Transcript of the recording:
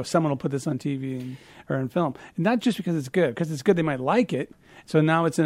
someone will put this on TV and, or in film. And not just because it's good, because it's good, they might like it. So now it's in